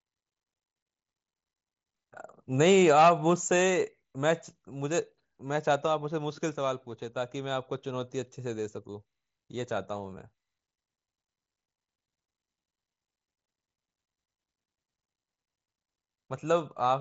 नहीं आप मुझसे मैं च- मुझे मैं चाहता हूँ आप मुझसे मुश्किल सवाल पूछे ताकि मैं आपको चुनौती अच्छे से दे सकूं ये चाहता हूँ मैं मतलब